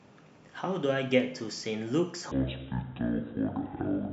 How Do I get to Saint Luke's Hospital For The